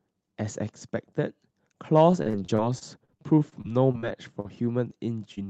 as expected claws and jaws proved no match for human